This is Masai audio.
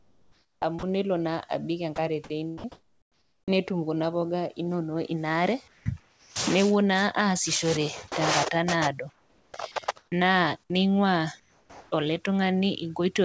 amu nelo naa abik enkare teine netum kuna poga inonok ina are nepuo naa aasishore tenkata naado. Naa ning'ua ele tung'ani inkoitoi